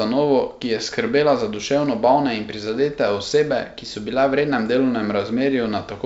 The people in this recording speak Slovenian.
ustanovo, ki je skrbela za duševno bolne in prizadete osebe, ki so bile v rednem delovnem razmerju na tako